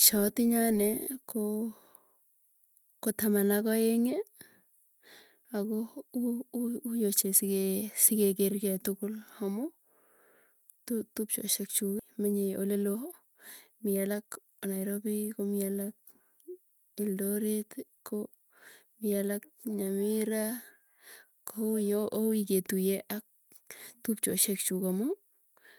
chatinye anee, koo ko taman ak aengi. Ako uui ochei sikekergei tukul amuu tupchosyekchuuki, menye olelo. Mii alak nairobi komii alak eldoret, komiin alak nyamira kouyo oui ketuiye ak tupchosiekchuk amuu,